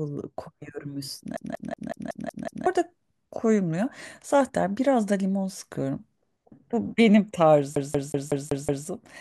kul- koyuyorum üstüne. Orada koyulmuyor. Zahter biraz da limon sıkıyorum. Bu benim tarzım.